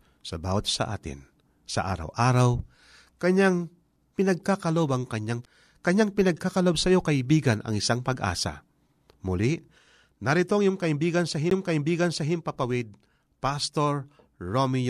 sa bawat sa atin. Sa araw-araw, Kanyang pinagkakalob ang Kanyang Kanyang pinagkakalob sa iyo kaibigan ang isang pag-asa. Muli, narito ang iyong kaibigan sa Himpapawid, Pastor Romeo